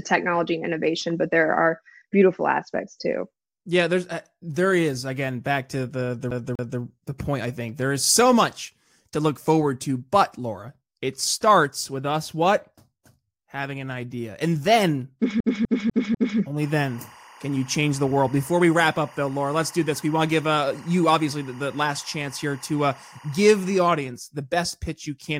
technology and innovation, but there are beautiful aspects too. Yeah, there's uh, there is again back to the the the point I think there is so much to look forward to, but Laura, it starts with us what having an idea, and then only then can you change the world? Before we wrap up, though, Laura, let's do this. We want to give uh, you, obviously, the, the last chance here to uh, give the audience the best pitch you can